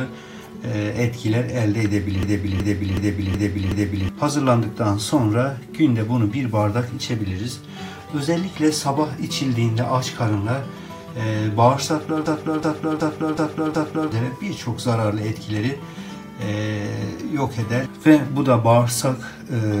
e, etkiler elde edebiliriz. hazırlandıktan sonra günde bunu bir bardak içebiliriz. Özellikle sabah içildiğinde aç karınla e, bağırsaklarda üzere birçok zararlı etkileri e, yok eder ve bu da bağırsak e,